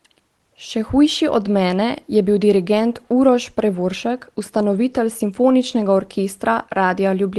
Še hujši od mene je bil dirigent Uroš Prevoršek, ustanovitelj simfoničnega orkestra Radia